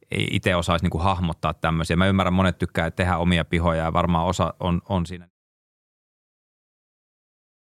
ei itse osaisi niin kuin hahmottaa tämmöisiä. Mä ymmärrän, monet tykkää tehdä omia pihoja ja varmaan osa on, on siinä niin kuin päteviä, mutta ihan se semmoinen jo, että mihin